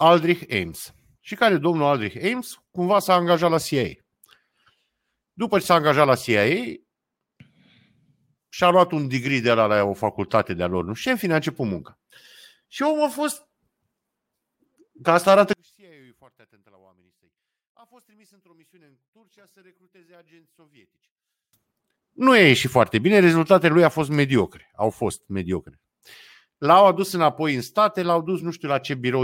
Aldrich Ames și care domnul Aldrich Ames cumva s-a angajat la CIA. După ce s-a angajat la CIA, și-a luat un degree de la, la o facultate de-a lor, nu știu, în fine a început muncă. Și omul a fost că asta arată că și CIA e foarte atentă la oamenii săi. A fost trimis într-o misiune în Turcia să recruteze agenți sovietici. Nu e ieșit foarte bine, rezultatele lui a fost mediocre. Au fost mediocre. L-au adus înapoi în state, l-au dus nu știu la ce birou